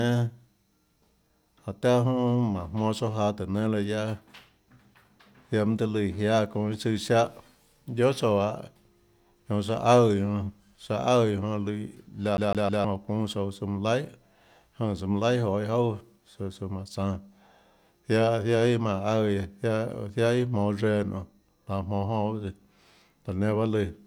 nenã jáhå tiaã mmm manã jmonå tsouã jaå tùhå nénâ laã guiaâ ziaã mønâ tøhê lùã jiáâ ounã iâ tsùâ ziáhãguiohà tsouã lahâ jonã tsøã aùã iã jonã tsaã aùã iã jonã lùã láhã jonã çuúnâ tsouã tsøã manã laihà jønè tsøã manã laihà joê iâ jouà tsøã tsøã manã tsánâ ziaã ziaã iâ manã aùã oå ziaã iâ jmonå reã nionê laå jmonå jonã tsøã laã nenã bahâ lùã.